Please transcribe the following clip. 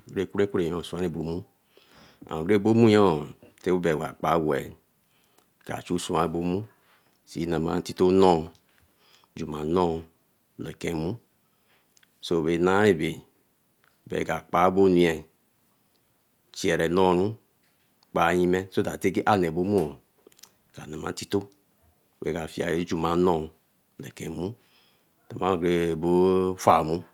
dore kpirikpiri yor swanri sin mmu and ngebu mmu yor kara kpa weeh ka chu swan bo mu see nama ntito nnoo, juma nnoo eken mu so boi nari bae ah ba ko kpa bo nuye, cheere nooru, kpa yime so that tay ki ah lobo mmu oo ka nama ntito ra ka fie ra juma nnoo.